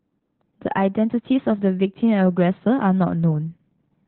the identities of the victim and aggressor are not known